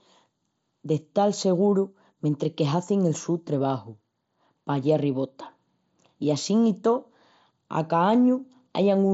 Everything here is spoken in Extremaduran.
d'estal segurus mentris que hazin el su trebaju pallí arribota. I assín i tó a ca añu ai angún